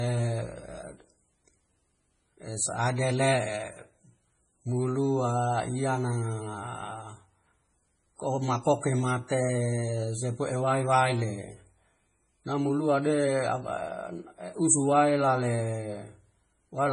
sa'adele'e mulua iyana komakoke mate sepu ewi waile namulude eusu wai lale